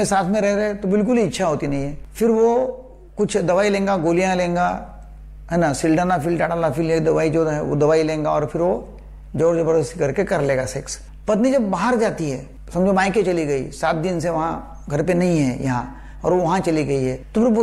साथ में रह रहे तो बिल्कुल ही इच्छा होती नहीं है फिर वो कुछ दवाई लेंगे गोलियां लेंगे है ना सिल्डाना फिल टाटाला फिल दवाई जो है वो दवाई लेंगे और फिर वो जोर जबरदस्ती करके कर लेगा सेक्स पत्नी जब बाहर जाती है समझो मायके चली गई सात दिन से वहां घर पे नहीं है यहाँ और वो वहाँ चली गई है तो फिर